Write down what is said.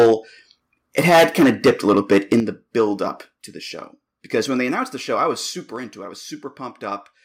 it had kind of dipped a little bit in the build up to the show. Because when they announced the show, I was super into it. I was super pumped up.